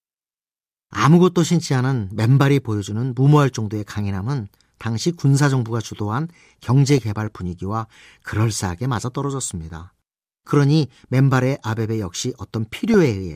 아무것도 신치 않은 맨발이 보여주는 무모할 정도의 강인함은 당시 군사정부가 주도한 경제개발 분위기와 그럴싸하게 맞아떨어졌습니다. 그러니 맨발의 아베베 역시 어떤 필요에 의해